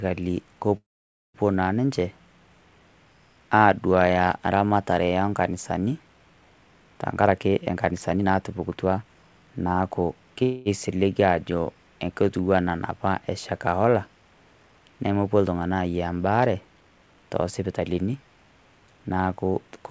sirkali kopoo naa ninchee aduaya ramatare e nkanisani tang'araki enkanisani natupukutua naaku keisiling'i ajo e kotua naa napaa e Shakahola. Nemepoo ltung'ana anyia baare to sipitalini naaku